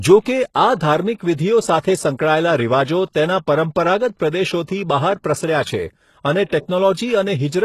જોકે, આ ધાર્મિક વિધિઓ સાથે સંકળાયેલા રિવાજો તેના પરંપરાગત પ્રદેશોથી બહાર પ્રસર્યા છે અને ટેક્નોલોજી અને હિજરત